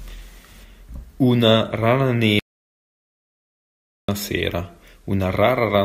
Una rana nera sera, una rara rana